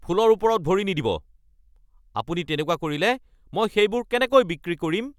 ফুলৰ ওপৰত ভৰি নিদিব! আপুনি তেনেকুৱা কৰিলে মই সেইবোৰ কেনেকৈ বিক্ৰী কৰিম!